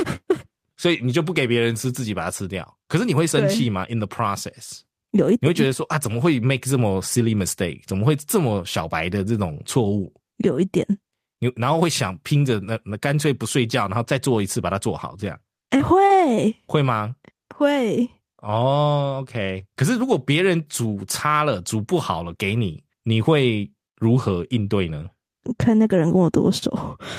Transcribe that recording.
所以你就不给别人吃，自己把它吃掉。可是你会生气吗？In the process。有一你会觉得说啊，怎么会 make 这么 silly mistake？怎么会这么小白的这种错误？有一点。你然后会想拼着那那干脆不睡觉，然后再做一次，把它做好这样。哎，会会吗？会。哦，OK。可是如果别人煮差了，煮不好了给你，你会如何应对呢？看那个人跟我多熟。